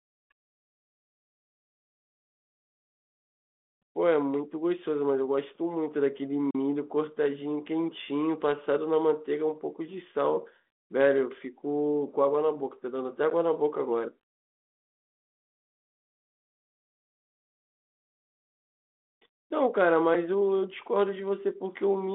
Pô, é muito gostoso, mas eu gosto muito daquele milho cortadinho, quentinho, passado na manteiga, um pouco de sal. Velho, eu fico com água na boca, tá dando até água na boca agora. Não, cara, mas eu, eu discordo de você porque o